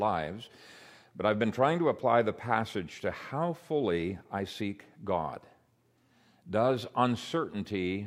lives, but I've been trying to apply the passage to how fully I seek God. Does uncertainty